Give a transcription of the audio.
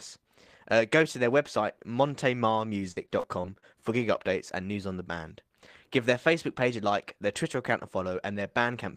Uh, go to their website, montemarmusic.com, for gig updates and news on the band. Give their Facebook page a like, their Twitter account a follow, and their Bandcamp